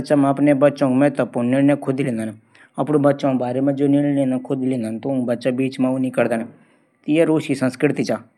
से मिलदू। तभी वास्तु कला लख भी यख भी च। साहित्य भी। बस मार्शल आर्ट वख ज्यादा वो च। भोजन थुडा अलग चू ऊंक। चीन लोग कीडा मकोडों मांस ज्यादा खांदन